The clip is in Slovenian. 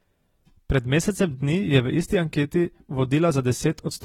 Pred mesecem dni je v isti anketi vodila za deset